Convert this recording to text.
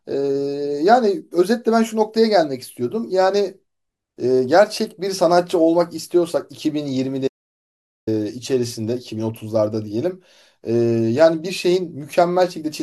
E, yani özetle ben şu noktaya gelmek istiyordum. Yani e, gerçek bir sanatçı olmak istiyorsak 2020'lerin e, içerisinde 2030'larda diyelim. E, yani bir şeyin mükemmel şekilde